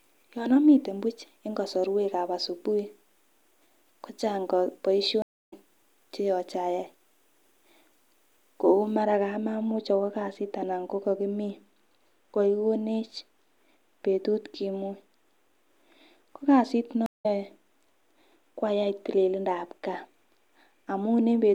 Yon omiten buch en kosorwekab asubuhi kochang boishonik cheyoche ayai kou mara kakamuch owoo kasit ana kokokikonech betut kimuny ko kasit koyoe ko ayai tililindab gaa amun en